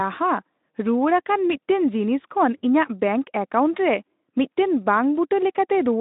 ᱞᱟᱦᱟ ᱨᱩᱣᱟᱹᱲ ᱟᱠᱟᱱ ᱢᱤᱫᱴᱟᱝ ᱡᱤᱱᱤᱥ ᱠᱷᱚᱱ ᱤᱧᱟᱹᱜ ᱵᱮᱝᱠ ᱮᱠᱟᱣᱩᱱᱴ ᱨᱮ ᱢᱤᱫᱴᱟᱝ ᱵᱟᱝᱼᱵᱩᱴᱟᱹ ᱞᱮᱠᱟᱛᱮ ᱨᱩᱣᱟᱹᱲ